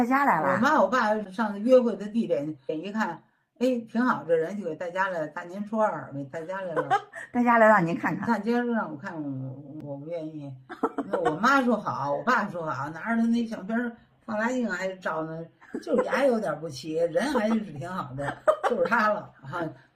家来了，我妈我爸上次约会的地点，一看。哎，挺好，这人就给带家来了。大年初二给带家来了，带家来让您看看。大街上让我看我，我不愿意。我妈说好，我爸说好，拿着他那相片放大镜还照呢，就是牙有点不齐，人还是挺好的，就是他了哈，